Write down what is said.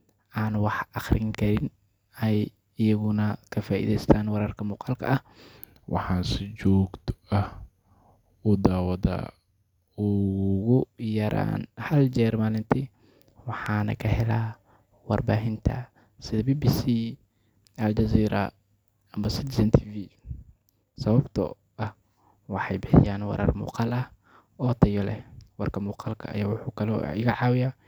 aan wax akhriyin karin ay iyaguna ka faa’iidaystaan wararka muuqaalka ah. Waxaan si joogto ah u daawadaa ugu yaraan hal jeer maalintii, waana ka helaa warbaahinta sida BBC, Al Jazeera, ama Citizen TV sababtoo ah waxay bixiyaan warar muuqaal ah oo tayo leh. Warka muuqaalka ah wuxuu kaloo iga caawiyaa